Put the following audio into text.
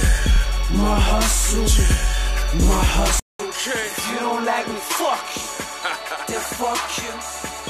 my hustle, my hustle. If you don't like me, fuck you. then fuck you,